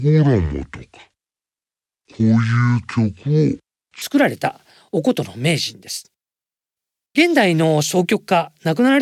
衣とかこういう曲を作られたお琴の名人です現代の作曲家亡くなら